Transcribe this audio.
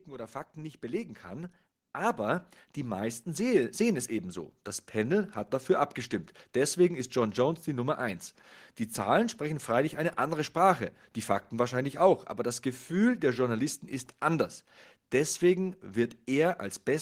oder Fakten nicht belegen kann, aber die meisten sehen es ebenso. Das Panel hat dafür abgestimmt. Deswegen ist John Jones die Nummer 1. Die Zahlen sprechen freilich eine andere Sprache, die Fakten wahrscheinlich auch, aber das Gefühl der Journalisten ist anders. Deswegen wird er als bester